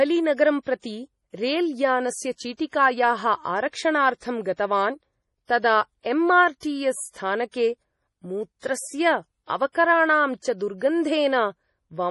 देहलीनगरं प्रति रेलयानस्य चीटिकायाः आरक्षणार्थं गतवान् तदा एम्. आर्. टि. एस्. स्थानके मूत्रस्य अवकराणां च दुर्गन्धेन